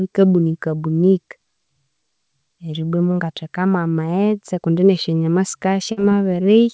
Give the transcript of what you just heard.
bikabunika bunika neryo ibbwa imungatheka mwa maghetse kundi n'esyanyama sikabya isyamabirihya